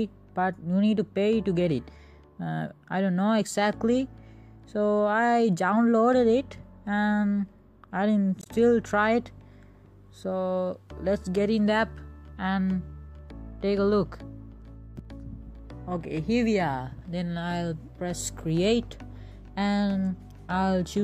but you need to pay to get it uh, I don't know exactly so I downloaded it and I didn't still try it so let's get in the app and take a look okay here we are then I'll press create and I'll choose